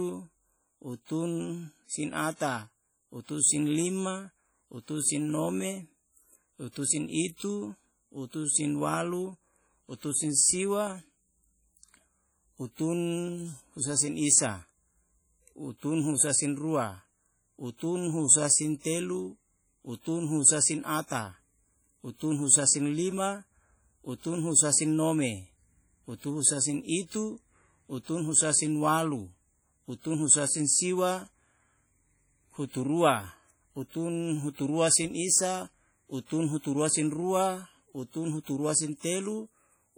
utun sin ata utun sin lima utun sin nome utun sin itu utun sin walu utun sin siwa utun husa sin isa. utun husasin rua utun husa telu utun husa sin ata utun husa sin lima utun husa sin nome utun husa sin itu utun husa sin walu utun husa sin siwa hutu rua. utun hutu rua sin isa utun hutu rua sin rua utun hutu rua sin telu